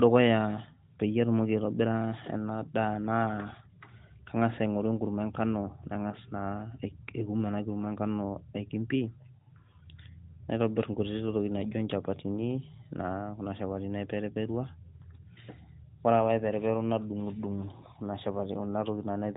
enedukuya peyie atum aitobira edaa naa kangas aingoru enkurma engano nangas aikum enakurma engano, naitobir inkutitik tokitin naijio ichapatini, naa naiperuperua nadungidung'